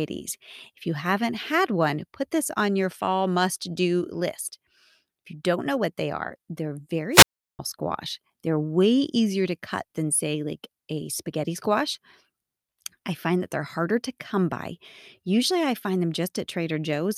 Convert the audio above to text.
varieties. If you haven't had one, put this on your fall must do list. If you don't know what they are, they're very squash. They're way easier to cut than, say, like a spaghetti squash. I find that they're harder to come by. Usually I find them just at Trader Joe's,